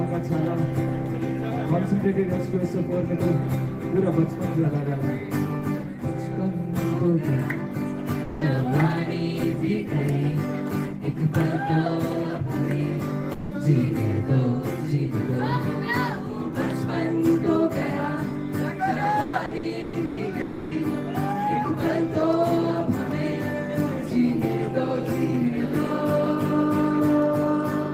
का छाला concentrated express से पढ़ के तो पूरा बचपन चला रहा है बचपन तो क्या जवानी भी गई एक पल तो अपने जीने दो